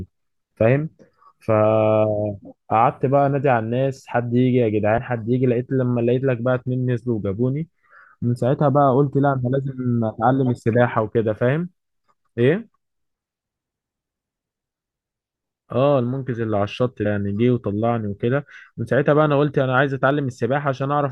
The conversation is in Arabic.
فاهم فقعدت بقى انادي على الناس حد يجي يا جدعان حد يجي لقيت لما لقيت لك بقى اتنين نزلوا وجابوني من ساعتها بقى قلت لا انا لازم اتعلم السباحه وكده فاهم ايه اه المنقذ اللي على الشط يعني جه وطلعني وكده من ساعتها بقى انا قلت انا عايز اتعلم السباحه عشان اعرف